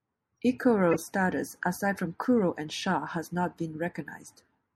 Icoro's status, aside from Kuro and Shah, has not been recognized.